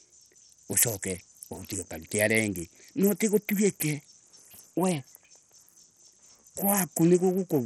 Ucoke uthii ukanute aria engi. No, tigutuike we, Kwaku nikuo